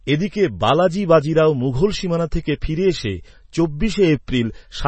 এদিকে, বালাজি বাজি রাও মুঘল সীমানা থেকে ফিরে এসে, চব্বিশে এপ্রিল